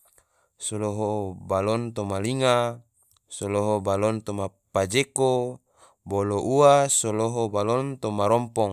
so loho balon toma linga, so loho balon toma pajeko, bolo ua so loho balon toma rompong,